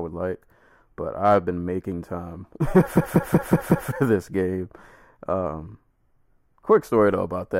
would like, but I've been making time for this game. Um, quick story though about